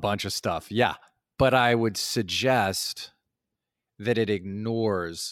bunch of stuff. Yeah. But I would suggest that it ignores